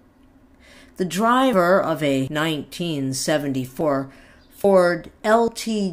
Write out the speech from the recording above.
the driver of a 1974 Ford LTD